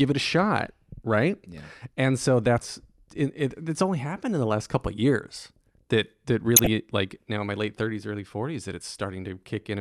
give it a shot, right? Yeah. And so that's it, it, it's only happened in the last couple of years that that really like now in my late 30s early 40s that it's starting to kick in